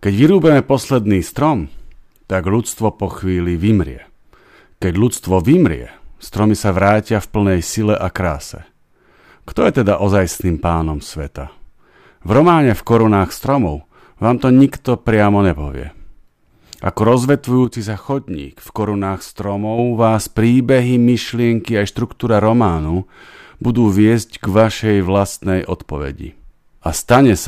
Keď vyrúbeme posledný strom, tak ľudstvo po chvíli vymrie. Keď ľudstvo vymrie, stromy sa vrátia v plnej sile a kráse. Kto je teda ozajstným pánom sveta? V románe v korunách stromov vám to nikto priamo nepovie. Ako rozvetvujúci sa chodník v korunách stromov vás príbehy, myšlienky aj štruktúra románu budú viesť k vašej vlastnej odpovedi. A stane sa